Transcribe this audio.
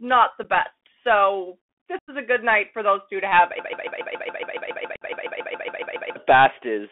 not the best. So this is a good night for those two to have a best is